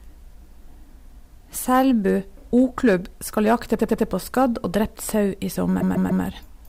Selbu o-klubb skal jakte på skadd og drept sau i sommer.